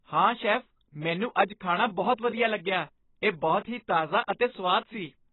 ਹਾਂ, ਸ਼ੈੱਫ, ਮੈਨੂੰ ਅੱਜ ਖਾਣਾ ਬਹੁਤ ਵਧੀਆ ਲੱਗਿਆ। ਇਹ ਬਹੁਤ ਹੀ ਤਾਜ਼ਾ ਅਤੇ ਸੁਆਦ ਸੀ।